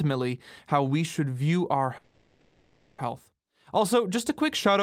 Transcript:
ultimately how we should view our health. Also, just a quick shout